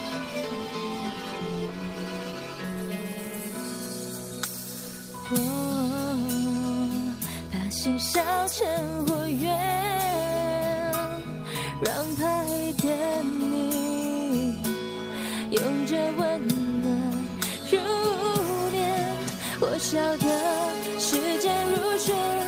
我把心烧成。灰。笑的时间如雪，